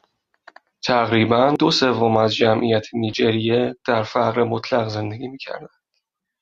تقریباً دو سوم از جمعیت نیجریه در فقر مطلق زندگی میکردند